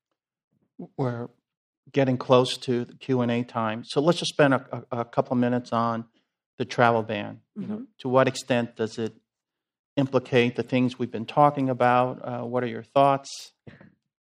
We're getting close to the Q&A time, so let's just spend a, a, a couple minutes on the travel ban. Mm-hmm. know, to what extent does it implicate the things we've been talking about? Uh, what are your thoughts?